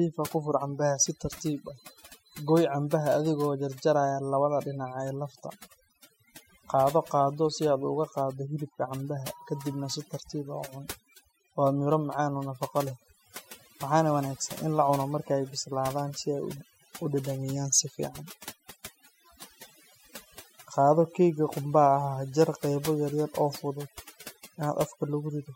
nadiif ah ku fur cambaha si tartiib ah. Goy cambaha adigoo jaraya labada dhinac ee lafta. Qaado qaaddo si aad uga qaaddo hilibka cambaha, kadibna si tartiib ah u cuno. Waa miro macaan oo nafaqo leh, waxaana wanaagsan in la cuno marka ay bislaadaan si ay u dhadhamiyaan si fiican. Qaado keega qumbaha ah. Jar qaybo yaryar oo fudud in afka lagu rido.